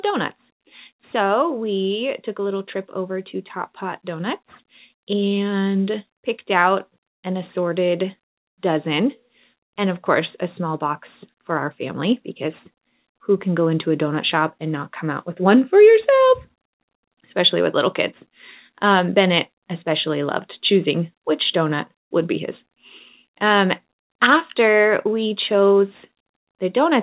donuts? So we took a little trip over to Top Pot Donuts and picked out an assorted dozen. And of course, a small box for our family because who can go into a donut shop and not come out with one for yourself? Especially with little kids. Um, Bennett especially loved choosing which donut would be his. Um, after we chose the donuts,